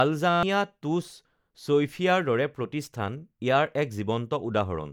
আলজামিয়া টুছ ছৈফিয়াৰ দৰে প্ৰতিষ্ঠান ইয়াৰ এক জীৱন্ত উদাহৰণ